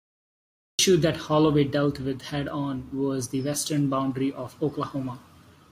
issue that Holloway dealt with head on was the western boundary of Oklahoma.